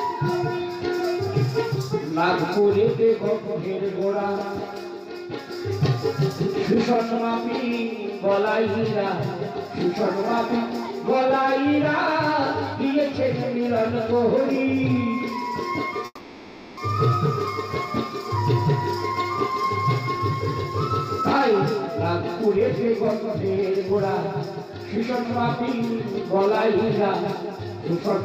রাগ করিতে গন্ধের গোড়া সুষমাপি বলাইরা সুষমাপি বলাইরা দিয়েছে মিলন কোহরি তাই রাগ করিতে গন্ধের গোড়া সুষমাপি বলাইরা সুষমাপি